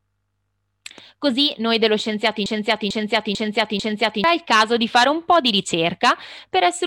Così noi dello scienziato era il caso di fare un po' di ricerca per essere